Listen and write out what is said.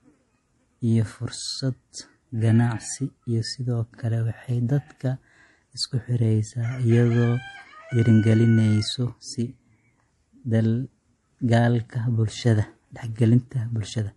iyo fursado ganacsi, iyo sidoo kale waxay dadka isku xireysaa, iyadoo dhiirrigelinaysa is-dhexgalka bulshada.